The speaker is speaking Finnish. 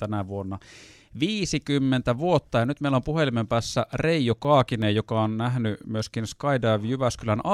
tänä vuonna 50 vuotta. Ja nyt meillä on puhelimen päässä Reijo Kaakinen, joka on nähnyt myöskin Skydive Jyväskylän